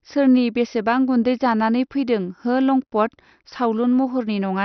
सोरनि बेसेबां गुन्दै जानानै फैदों हो लंपत, सावलुन महरनि नङाने